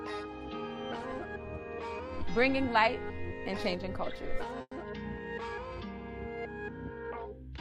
Bringing light and changing cultures.